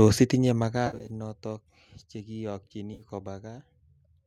Tos tinye makawet noto che kiokchini koba gaa